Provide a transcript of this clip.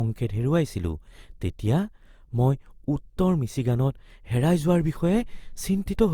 সংকেত হেৰুৱাইছিলোঁ তেতিয়া মই উত্তৰ মিচিগানত হেৰাই যোৱাৰ বিষয়ে চিন্তিত